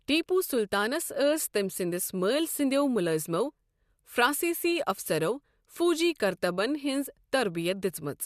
ٹیپوُ سلطانس ٲس تٔمۍ سندِس مٲلۍ سندیو ملٲزمو فر٘انسیسی افسرو٘ فوجی كرتبن ہنز تربِیت دِژمٕژ